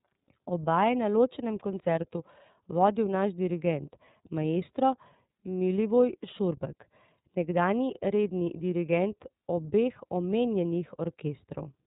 Oba je na ločenem koncertu vodil naš dirigent, maestro Milivoj Šurbek, nekdanji redni dirigent obeh omenjenih orkestrov.